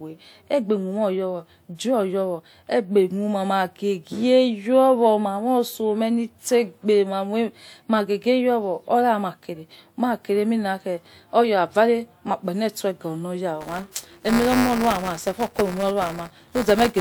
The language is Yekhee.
weh egbe mu ma magie gie yor wor ma moi osomeh nitse egbe mamoi ma gie gie yor wor ora makere makere emin akhe oya okhavare akpane etuwe ga onoya owor arti emi romoruhama selfu oque muemuruama nuzemeh geh